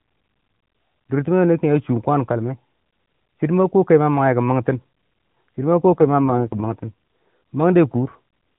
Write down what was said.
dʊrtɪmɛ kɪngɛ a shʊm shɪdɔn kalmɛ, shɪdɔ ma kɔ kɛ mwɛ a mangɛ kɔ, mangtɪn, shɪdɔ ma kɔ kɛmwɛ a mangɛ kɔ mangtɪn, mangdɛ kʊʊr,Yebu